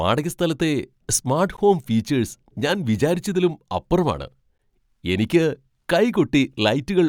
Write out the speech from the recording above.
വാടകസ്ഥലത്തെ smart home features ഞാൻ വിചാരിച്ചതിലും അപ്പുറമാണ്. എനിക്ക് കൈകൊട്ടി ലൈറ്റുകൾ